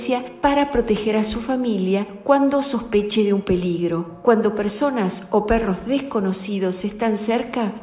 para proteger a su familia cuando sospeche de un peligro. Cuando personas o perros desconocidos están cerca,